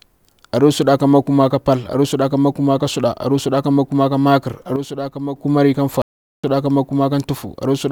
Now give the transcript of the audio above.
aruu suɗa ka makkumari ka pal, arum ka makkurmari ka suɗa, arrun ka makkumari ka foar, suda ka makkumari ka tuhfa, arru suda